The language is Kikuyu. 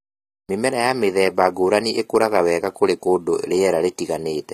Mĩmera ya mĩthemba ngũrani ĩkũraga wega kũri kũndũ rĩera rĩtiganĩte